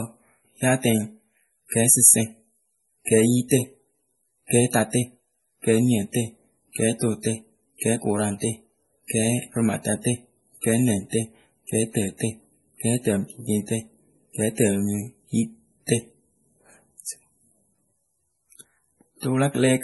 yáa tɛŋ kɛɛsɨsǝŋ. kɛɛyitǝ, kɛɛtatǝǝ, kɛɛniǝtǝ, kɛɛtʊʊtǝǝ, kɛɛkʊraŋtǝǝ, kɛɛpɨrɩmatatǝǝ, kɛɛnɛŋtǝǝ, kɛɛtǝtǝǝ, kɛɛtǝmɨceŋceŋtǝǝ, kɛɛtǝmɨyitǝǝ, rɨ wɨla kɨlɛɛkǝ